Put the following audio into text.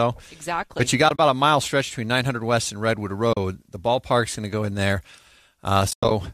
so? Exactly. But you got about a mile stretch between 900 West and Redwood Road. The ballpark's going to go in there. Uh, so,